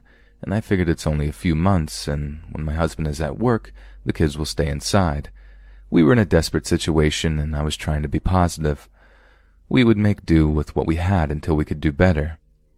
and I figured it's only a few months, and when my husband is at work, the kids will stay inside. We were in a desperate situation, and I was trying to be positive. We would make do with what we had until we could do better.